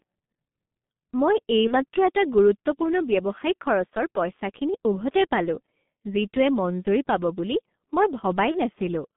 মই এইমাত্ৰ এটা গুৰুত্বপূৰ্ণ ব্যৱসায়িক খৰচৰ পইচাখিনি উভতাই পালোঁ যিটোৱে মঞ্জুৰি পাব বুলি মই ভবাই নাছিলোঁ।